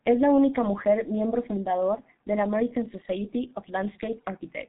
Es la única mujer miembro fundador del American Society of Landscape Architects.